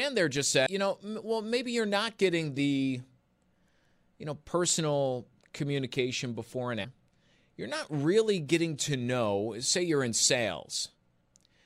there just said, you know, m- well, maybe you're not getting the, you know, personal communication before and You're not really getting to know, say you're in sales.